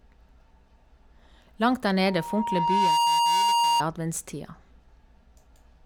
Langt der nede funkler byen som et juletre i adventstida.